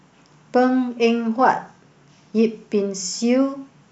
Png Eng Huat Yip Pin Xiu